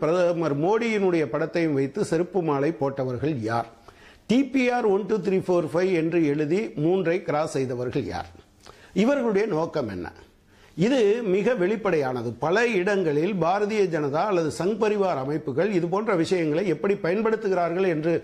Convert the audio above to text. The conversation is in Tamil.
பிரதமர் மோடியினுடைய படத்தையும் வைத்து செருப்பு மாலை போட்டவர்கள் யார் டிபிஆர் one two three four five என்று எழுதி மூன்றை கிராஸ் செய்தவர்கள் யார் இவர்களுடைய நோக்கம் என்ன இது மிக வெளிப்படையானது பல இடங்களில் பாரதிய ஜனதா அல்லது சங் பரிவார் அமைப்புகள் இது போன்ற விஷயங்களை எப்படி பயன்படுத்துகிறார்கள் என்று